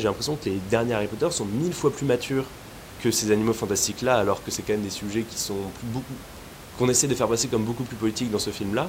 j'ai l'impression que les derniers Harry Potter sont mille fois plus matures que ces animaux fantastiques-là, alors que c'est quand même des sujets qui sont plus, beaucoup qu'on essaie de faire passer comme beaucoup plus politique dans ce film-là.